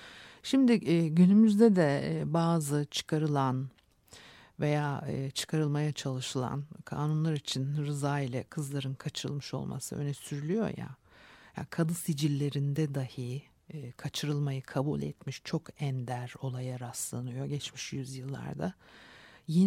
Şimdi e, günümüzde de bazı çıkarılan veya çıkarılmaya çalışılan kanunlar için rıza ile kızların kaçırılmış olması öne sürülüyor ya. kadı sicillerinde dahi kaçırılmayı kabul etmiş çok ender olaya rastlanıyor geçmiş yüzyıllarda